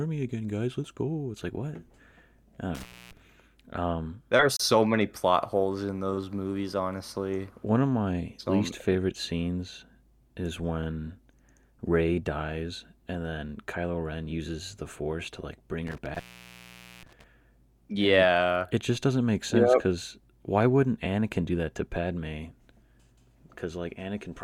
army again, guys. Let's go. It's like, what? I don't Um, there are so many plot holes in those movies, honestly. One of my so least favorite scenes is when Rey dies and then Kylo Ren uses the Force to like bring Yeah. It just doesn't make sense because yep. why wouldn't Anakin do that to Padme? Because like Anakin